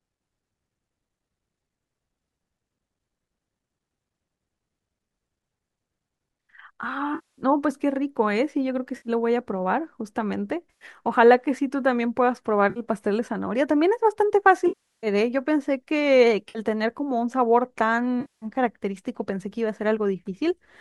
Ay, no, pues qué rico, ¿eh? Sí, yo creo que lo voy a probar, justamente. Ojalá que sí tú también puedas probar el pastel de zanahoria. También es bastante fácil ¿eh? Yo pensé que, al tener como un sabor tan, característico, pensé que iba a ser algo difícil,